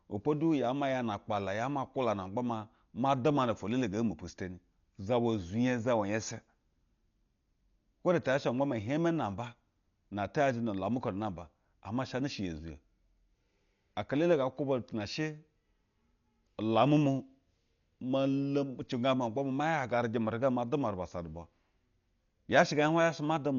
Uwɛ po du yaa ma yana akpolo, yaa ma nkwulana ma gba. Maa ma duma ug no ofwo elele ngee meme pushteni. Zawa ezuye uzawa nyɛsɛ. Kwo da tɛyaa ma gba ma ihiɛmɛ namba, na atɛ yajɛ nu ulamu uko namba, ama i shanɛ shɛ iyi ezuge o. Aka elele ngaa kwubɛ bụtụ na ulamu mu. Imo lomi cinga ame ma gba maa ma yoga rɛjɛme ru ga, ma duma rubassa nuubwa yaa shɛ ngɛɛ hiɛ-g hwayɛ nzha shɛ ma duma